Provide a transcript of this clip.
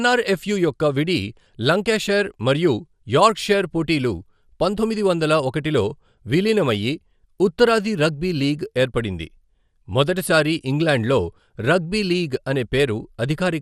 ఎన్ఆర్ఎఫ్యు యొక్క విడి లంకాషైర్ మరియు యార్క్షైర్ పోటీలు పంతొమ్మిది వందల ఒకటిలో విలీనం అయి, ఉత్తరాది రగ్బీ లీగ్ ఏర్పడింది, మొదటిసారి ఇంగ్లాండ్లో రగ్బీ లీగ్ అనే పేరు అధికారికంగా